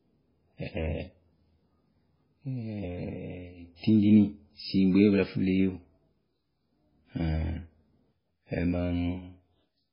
ɛɛ tiŋtini esi wǝ ŋkpe wǝ́ pɨ lǝ fɨ pɨ le yee wǝ ɛɛ, ɛɛ mǝŋ,